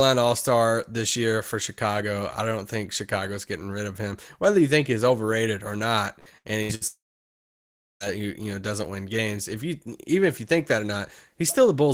all star this year for Chicago. I don't think Chicago's getting rid of him, whether you think he's overrated or not, and he's just who you know doesn't win games. If you even if you think that or not, he's still the Bulls'